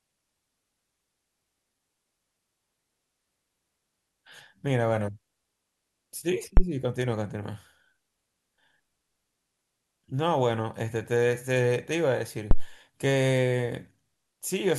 Mira, bueno. Sí, sí, sí, continúa, continúa. No, bueno, este, te, te, te iba a decir que sí, o